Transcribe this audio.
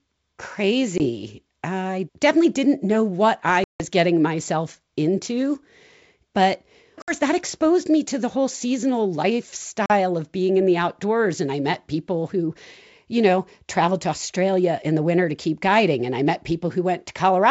crazy. I definitely didn't know what I was getting myself into, but of course that exposed me to the whole seasonal lifestyle of being in the outdoors and I met people who you know, traveled to Australia in the winter to keep guiding. And I met people who went to Colorado